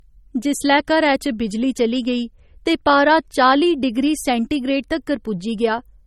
जिसलै घरै च बिजली चली गेई ते पारा चाली डिग्री सैंटीग्रेड तक्कर पुज्जी गेआ